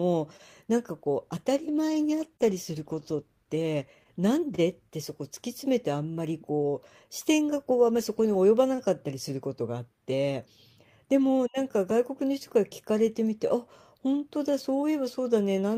もなんかこう当たり前にあったりすることってなんでってそこ突き詰めてあんまりこう視点がこうあんまりそこに及ばなかったりすることがあってでもなんか外国の人から聞かれてみてあ本当だそういえばそうだねな